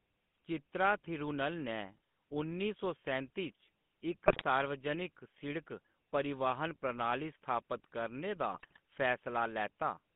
चित्रा थिरुन्नल ने उन्नी सौ सैंती च इक सार्वजनिक सिड़क परिवहन प्रणाली स्थापत करने दा फैसला लैता।